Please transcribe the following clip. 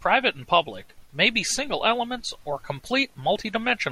private and public, may be single elements or complete multi-dimensional